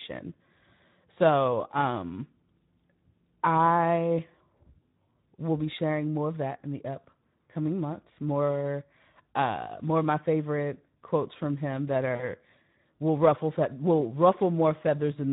nation. So, um, I will be sharing more of that in the up coming months. More, uh, more of my favorite quotes from him that are will ruffle fe- will ruffle more feathers than